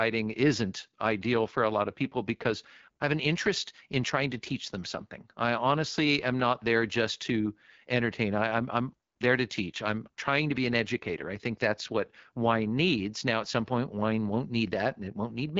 writing isn't ideal for a lot of people because I have an interest in trying to teach them something. I honestly am not there just to entertain. I, I'm, I'm there to teach. I'm trying to be an educator. I think that's what wine needs. Now, at some point, wine won't need that and it won't need